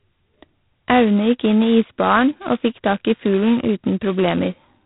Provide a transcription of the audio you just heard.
Aune gikk inn i isbaren og fikk tak i fuglen uten problemer.